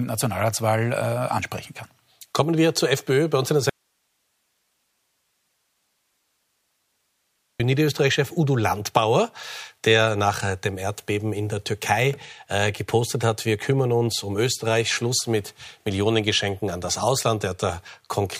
Nationalratswahl äh, ansprechen kann. Kommen wir zur FPÖ bei uns in der Sendung Niederösterreich-Chef Udo Landbauer, der nach dem Erdbeben in der Türkei äh, gepostet hat, wir kümmern uns um Österreich, Schluss mit Millionengeschenken an das Ausland. Er hat da konkret